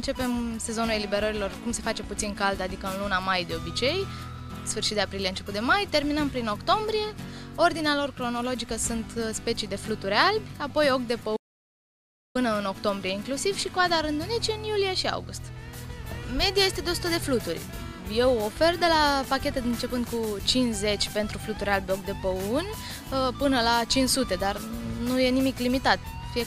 începem sezonul eliberărilor, cum se face puțin cald, adică în luna mai de obicei, sfârșit de aprilie, început de mai, terminăm prin octombrie. Ordinea lor cronologică sunt uh, specii de fluturi albi, apoi ochi de păun până în octombrie inclusiv și coada rândunice în iulie și august. Media este de 100 de fluturi, eu ofer de la pachete începând cu 50 pentru fluturi albe ochi de păun uh, până la 500, dar nu e nimic limitat.